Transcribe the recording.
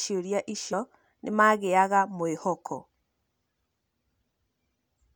ciũria icio ni magĩaga mwĩhoko.